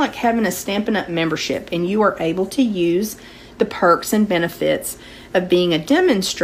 like having a Stampin' Up membership and you are able to use the perks and benefits of being a demonstrator,